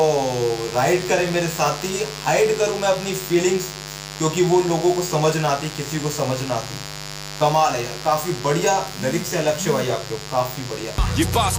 right करे मेरे साथी हाइड करूँ मैं अपनी फीलिंग्स क्योंकि वो लोगों को समझ ना आती किसी को समझ ना आती कमाल है यार काफी बढ़िया लिरिक्स है लक्ष्य भाई आपके काफी बढ़िया ये पास